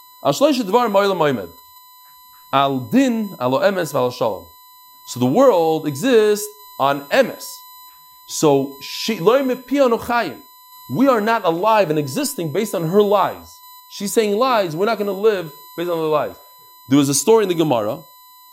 Al Al Din, Alo Emes, Shalom. So the world exists on Emes. So she we are not alive and existing based on her lies. She's saying lies, we're not going to live based on the lies. There was a story in the Gemara